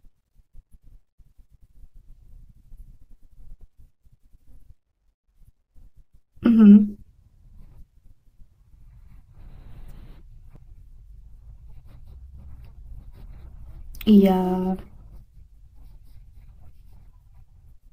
Mm-hmm. Yeah,